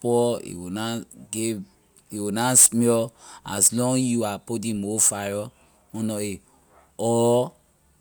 spoil a will na give a will na smell as long you are putting more fire under a or